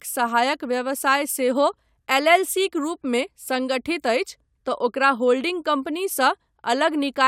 सहायक व्यवसाय सेहो एल.एल.सी.क रूपमे संगठित अछि, तँ ओकरा होल्डिंग कंपनीसँ अलग निकाय